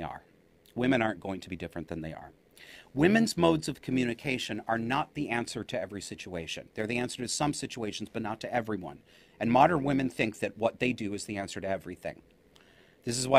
are. Women aren't going to be different than they are. Women's modes of communication are not the answer to every situation. They're the answer to some situations, but not to everyone. And modern women think that what they do is the answer to everything. This is why